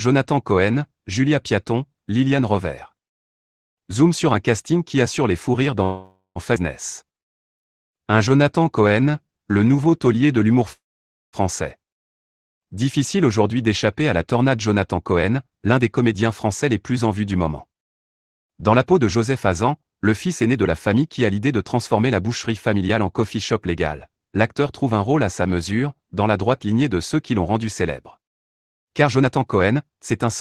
Jonathan Cohen, Julia Piaton, Liliane Rover. Zoom sur un casting qui assure les fous rires dans Family Business. Un Jonathan Cohen, le nouveau taulier de l'humour français. Difficile aujourd'hui d'échapper à la tornade Jonathan Cohen, l'un des comédiens français les plus en vue du moment. Dans la peau de Joseph Azan, le fils aîné de la famille qui a l'idée de transformer la boucherie familiale en coffee shop légal, l'acteur trouve un rôle à sa mesure, dans la droite lignée de ceux qui l'ont rendu célèbre. Car Jonathan Cohen, c'est un